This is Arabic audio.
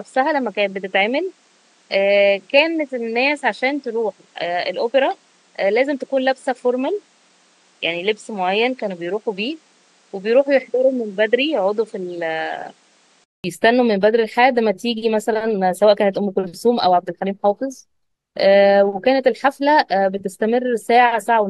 نفسها لما كانت بتتعمل آه، كانت الناس عشان تروح آه، الأوبرا آه، لازم تكون لابسة فورمال يعني لبس معين كانوا بيروحوا بيه وبيروحوا يحضروا من بدري يقعدوا في ال... يستنوا من بدري لحد ما تيجي مثلا سواء كانت أم كلثوم أو عبد الحليم حافظ آه، وكانت الحفلة آه، بتستمر ساعة ساعة